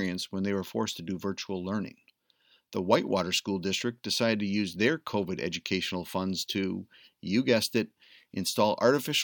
when they were forced to do virtual learning the Whitewater School District decided to use their COVID educational funds to, you guessed it, install artificial